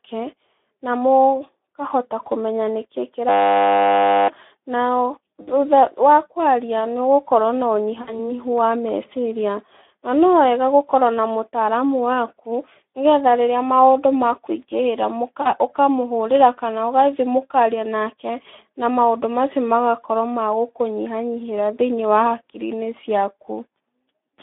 na mũ kahota kũmenya nĩkĩ na thutha wa kwaria nĩũgũkora nonyihanyihu wa meciria, na no wega gũkorwo na mũtaramu waku, nĩgetha rĩrĩa maũndũ makũingĩhĩra mũka ũkamũhũrĩra kana ũgathi mũkaria nake, an maũndũ macio magakorwo magũkũnyihanyihĩra thĩ-inĩ wa hakiri-inĩ ciaku.